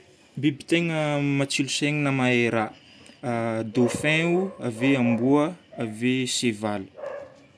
Biby tegna matsilo saina, mahay raha: dauphin, ave amboa, ave sevaly.